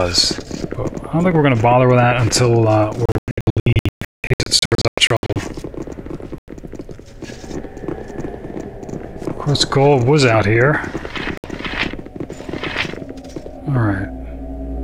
does. But I don't think we're going to bother with that until uh, we're ready to leave, in case it stirs up trouble. This gold was out here. Alright.